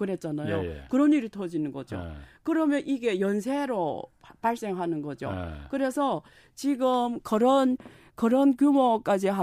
그랬잖아요. 예, 예. 그런 일이 터지는 거죠. 예. 그러면 이게 연쇄로 발생하는 거죠. 네. 그래서 지금 그런 그런 규모까지